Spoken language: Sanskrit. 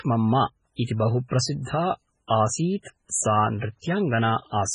इति बहु प्रसिद्धा असीत् सा नृत्याङ्गना